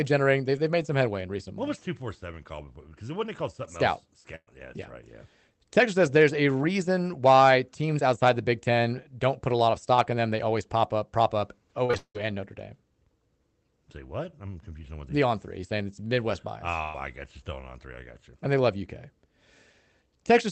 generating. They've, they've made some headway in recent. What months. was two four seven called before? Because it wasn't it called something Scout. else? Scout. Yeah, that's yeah. right. Yeah. Texas says there's a reason why teams outside the Big Ten don't put a lot of stock in them. They always pop up, prop up OSU and Notre Dame. Say what? I'm confused on what they the on three. He's saying it's Midwest bias. Oh, I got you. Still on three. I got you. And they love UK. Texas